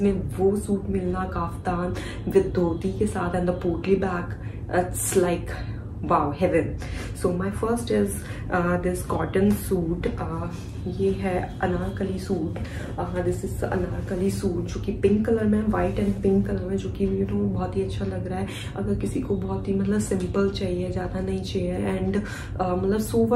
में वो सूट मिलना काफ्तान विद धोती के साथ and the potli bag it's like wow heaven so my first is this cotton suit ये है anarkali suit this is anarkali suit जो कि पिंक कलर में वाइट एंड पिंक कलर में जो कि यू नो तो बहुत ही अच्छा लग रहा है अगर किसी को बहुत ही मतलब सिंपल चाहिए ज़्यादा नहीं चाहिए एंड uh, मतलब सोवर